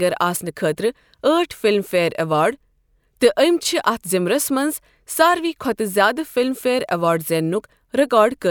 آسنہٕ خٲطرٕ أٹھ فِلِم فِیَر اٮ۪وارڈ تہٕ أمۍ چھِ اَتھ ضِمرس منز سارِوٕے کھۄتہٕ زیادٕ فِلِم فِیَر اٮ۪وارڈ زینٛنٗك رِكارڈ